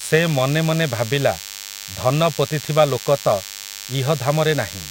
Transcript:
ସେ ମନେ ମନେ ଭାବିଲା, ଧନ ପୋତିଥିବା ଲୋକ ତ, ଇହଧାମରେ ନାହିଁ ।